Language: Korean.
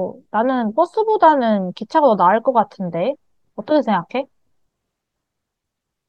나는 버스보다는 기차가 더 나을 것 같은데, 어떻게 생각해?